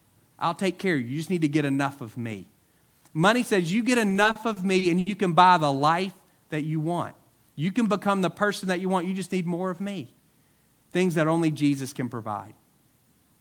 I'll take care of you. You just need to get enough of me. Money says you get enough of me and you can buy the life that you want. You can become the person that you want. You just need more of me. Things that only Jesus can provide.